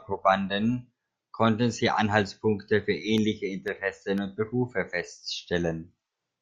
Probanden konnten sie Anhaltspunkte für ähnliche Interessen und Berufe feststellen.